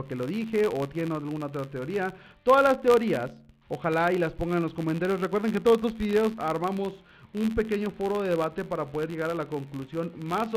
que lo dije o tienen alguna otra teoría. Todas las teorías Ojalá y las pongan en los comentarios. Recuerden que todos estos videos armamos un pequeño foro de debate para poder llegar a la conclusión más